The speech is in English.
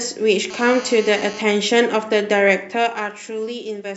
which come to the attention of the director are truly